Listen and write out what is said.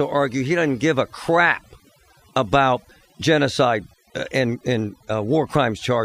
argue he doesn't give a crap about genocide uh, and, and uh, war crimes charges.